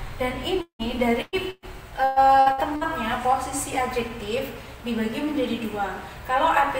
dan ini dari uh, tempatnya posisi adjektif dibagi menjadi dua. Kalau epithet